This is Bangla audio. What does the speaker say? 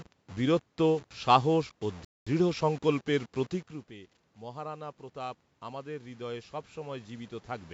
বীরত্ব, সাহস ও দৃঢসঙ্কল্পের প্রতীকরূপে মহারানা প্রতাপ আমাদের হৃদয়ে সবসময় জীবিত থাকবেন